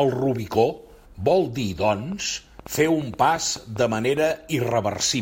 el Rubicó vol dir, doncs, fer un pas de manera irreversible.